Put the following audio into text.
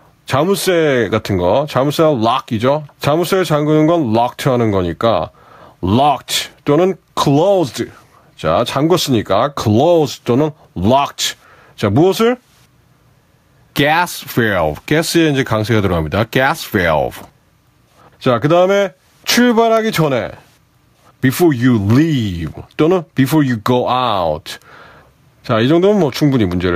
자물쇠 같은 거. 자물쇠가 lock이죠. 자물쇠를 잠그는 건 locked 하는 거니까 locked 또는 closed. 자, 잠궜으니까 closed 또는 locked. 자, 무엇을? gas valve. g 가스에 이제 강세가 들어갑니다. gas valve. 자, 그 다음에 출발하기 전에 before you leave 또는 before you go out 자, 이 정도면 뭐 충분히 문제를